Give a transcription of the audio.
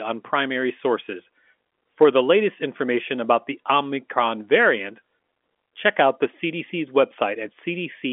on primary sources. For the latest information about the Omicron variant, check out the CDC's website at